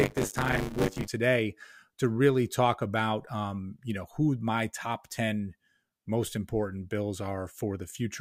take this time with you today to really talk about, um, you know, who my top ten most important bills are for the future